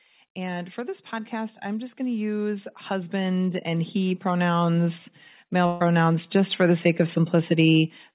And for this podcast, I'm just going to use husband and he pronouns, male pronouns, just for the sake of simplicity.